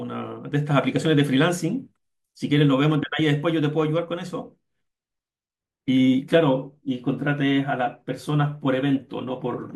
una de estas aplicaciones de freelancing. Si quieres, lo vemos en detalle después, yo te puedo ayudar con eso Y claro, y contrates a las personas por evento, no por,